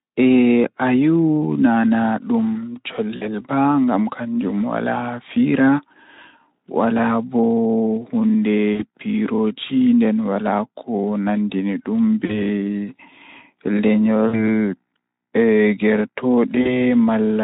Ayuu nana ɗum chollel ba, ngam kanjum wala fiira wala bo huunde fiiroji, nden wala ko nanndi ni ɗum be lenyol Gertooɗe malla